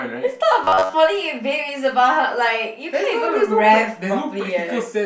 it's not about affording it babe is about how like you can't even rev properly eh